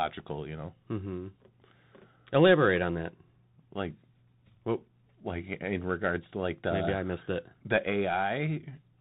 illogical. You know. Mm-hmm. Elaborate on that. Like like in regards to like the maybe I missed it the AI,